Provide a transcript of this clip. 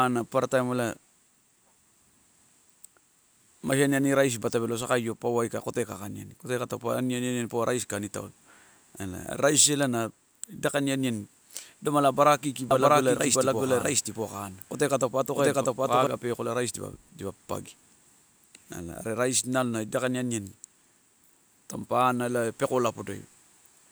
ana papara taim ela masiani ani raisi tape lo sakaio paua aika koteuka ka aniani, taupa aniani, aniani taua raisi ka ani taulo ela. Raisi ela na ida kain aniani, domala bara kiki ba ela raisi dipaua ka ana. Koteuka taupa atokaia dipaka waga peko ela raisi dipa papagi ela. Are raisi nalo na ida kain aniani tamupa ana ela pekola podoi